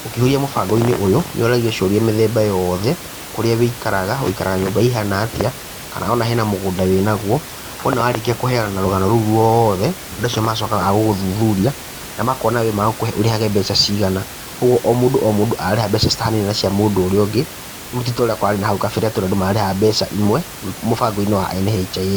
Ũkĩihũrio mũbango-inĩ ũyũ nĩ ũragio ciũria mĩthemba yothe, kũrĩa wũikaraga, ũikaraga nyũmba ihana atĩa, kana ona hena mũgũnda wĩ naguo. Wona warĩkia kũheyana rũgano rũu rwothe, andũ magacoka magagũthuthuria, na makona we magũkũhe ũrĩhage mbeca cigana. Koguo, o mũndũ o mũndũ ararĩha mbeca citahanaine na cia mũndũ ũrĩa ũngĩ , rĩu ti ta ũrĩa kũrarĩ na hau kabere atĩ andũ mararĩhaga mbeca imwe mũbango-inĩ wa NHIF.